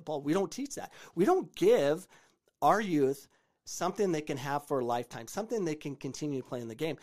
ball. We don't teach that. We don't give our youth something they can have for a lifetime, something they can continue playing the game.